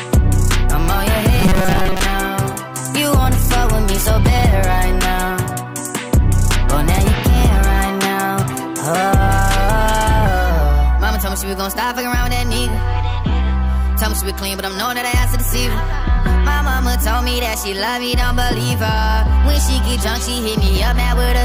I'm on your head right now You wanna fuck with me so bad right now Well oh, now you can't right now oh. Mama told me she was gonna stop fucking around with that nigga Told me she was clean but I'm knowing that I asked to deceive her My mama told me that she love me, don't believe her When she get drunk she hit me up mad with a